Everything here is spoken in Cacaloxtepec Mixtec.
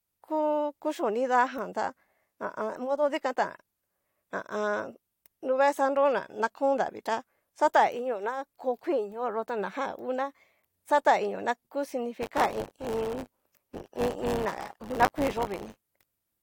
ku kuchio nidajanta ha a an. modo dikantán ha a an. nruvee santo na na kon davii ta xataniño na ko kuii ñoyó ta na jan una xataninio na ku significar i iin i iin ná nguna kuii yó vini.